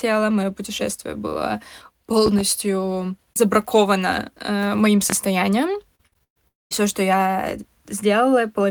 хотела. Мое путешествие было полностью забраковано а, моим состоянием. все, что я сделала, половину